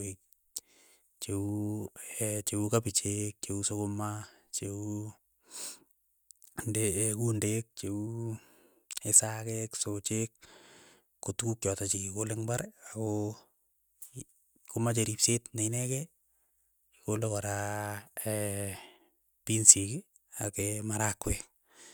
che uu kopichek che uu sukuma che uu nde kundek, che uu isakek, sochek, kotukuk chotok chikikole eng' imbar ako komache ripset ne inekei kole kora pinsik ak marakwek.